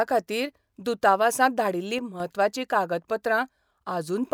व्हिसाखातीर दुतावासांत धाडिल्लीं म्हत्वाचीं कागदपत्रां आजून